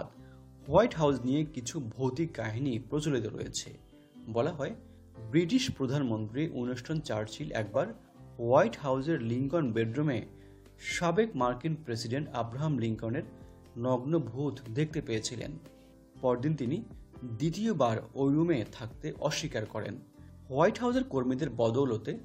white house নিয়ে কিছু ভৌতিক কাহিনী প্রচলিত রয়েছে বলা হয় ব্রিটিশ প্রধানমন্ত্রী উইনস্টন চার্চিল একবার হোয়াইট হাউসের লিঙ্কন বেডরুমে সাবেক মার্কিন প্রেসিডেন্ট আব্রাহাম লিঙ্কনের নগ্ন ভূত দেখতে পেয়েছিলেন পরদিন তিনি দ্বিতীয়বার ওই রুমে থাকতে অস্বীকার করেন হোয়াইট হাউসের কর্মীদের বদৌলতে